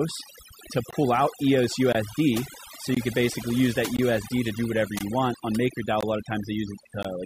EOS to pull out EOS USD. So you could basically use that USD to do whatever you want on MakerDAO. A lot of times they use it to like